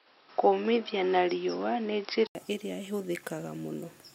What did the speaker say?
Kũmithia na riũa nĩ njĩra ĩrĩa ĩhũthĩkaga mũno.